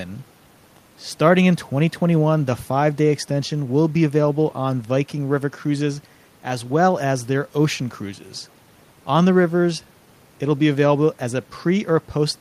Starting in 2021, the five day extension will be available on Viking River cruises as well as their ocean cruises. On the rivers, it'll be available as a pre or post